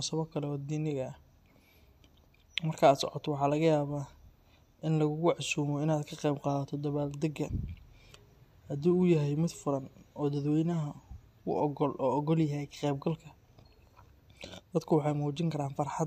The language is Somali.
in lagugu casiumo inaad ka qeyb qaadato,